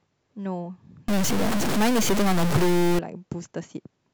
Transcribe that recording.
no don't have seatbelts mine is sitting on a blue like booster seat